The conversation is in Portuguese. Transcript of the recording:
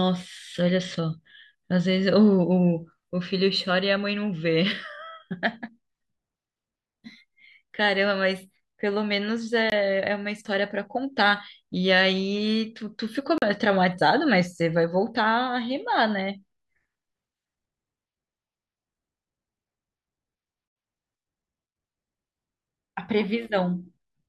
Nossa, olha só. Às vezes o, o, o filho chora e a mãe não vê. Caramba, mas pelo menos é, é uma história para contar. E aí tu, tu ficou meio traumatizado, mas você vai voltar a rimar, né? A previsão.